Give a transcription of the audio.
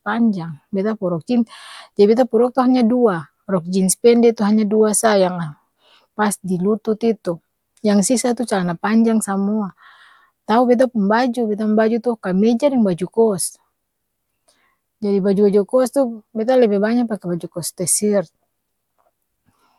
panjang, beta pung rok jins, jadi beta pung rok tu hanya dua, rok jins pende tu hanya dua saa yang pas di lutut itu, yang sisa tu calana panjang samua, tau beta pung baju? Beta pung baju tu kameja deng baju kos, jadi baju-baju kos tu, beta lebe banya pake baju kos tesirt,